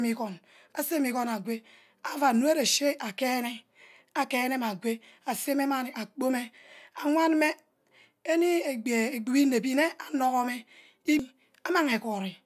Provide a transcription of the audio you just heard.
igun, aseme igun agwe aua anu erechi agearner, agearnumeh agwe aseme mani akporma awan meh ani egbi wor inep nna anugumeh, amang agori